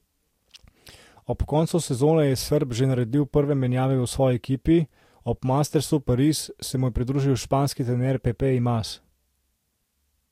Ob koncu sezone je Srb že naredil prve menjave v svoji ekipi, ob mastersu Parizu se mu je pridružil španski trener Pepe Imaz.